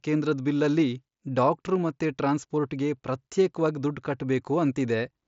ಕೇಂದ್ರದ್ ಬಿಲ್ಲಲ್ಲಿ ಡಾಕ್ಟ್ರು ಮತ್ತೆ ಟ್ರಾನ್ಸ್ಪೋರ್ಟ್ಗೆ ಪ್ರತ್ಯೇಕ್ವಾಗ್ ದುಡ್ಡ್ ಕಟ್ಬೇಕು ಅಂತಿದೆ,